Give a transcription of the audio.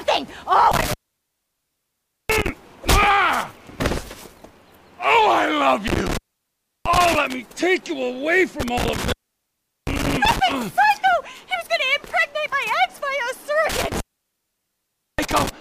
something! Oh, Ah! Oh, I love let me take you away from psycho! He was gonna impregnate my eggs via a